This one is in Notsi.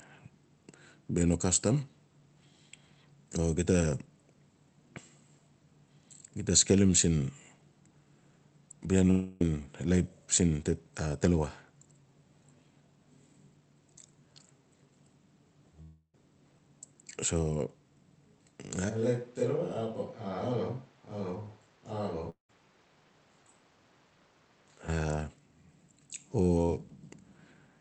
bia no custom o xida skelim siin bia nokain siin talawa. So bia laip talawa ap axau o